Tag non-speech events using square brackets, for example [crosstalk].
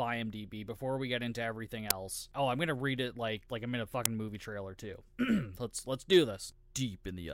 IMDb before we get into everything else. Oh, I'm gonna read it like like I'm in a fucking movie trailer too. [clears throat] let's let's do this. Deep in the